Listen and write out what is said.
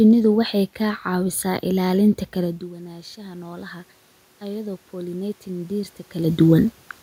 Shinnidu waxay ka caawisaa ilaalinta kala duwanaanshaha noolaha iyadoo pollinating dhirta kala duwan.